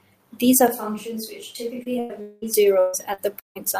These are functions which typically have zeros at the points